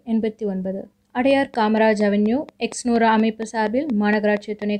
எண்பத்தி ஒன்பது அடையார் காமராஜ் அவென்யூ எக்ஸ்னோரா அமைப்பு சார்பில் மாநகராட்சி துணை